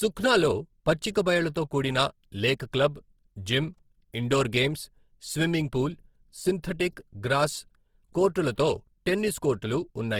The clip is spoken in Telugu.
సుఖ్నాలో పచ్చిక బయళ్ళతో కూడిన lake club, gym, indoor games, swimming pool, synthetic, grass కోర్టులతో టెన్నిస్ కోర్టులు ఉన్నాయి.